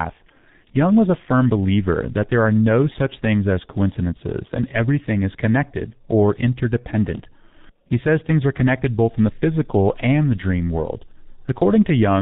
path. Jung was a firm believer that there are no such things as coincidences and everything is connected or interdependent. He says things are connected both in the physical and the dream world. According to Jung,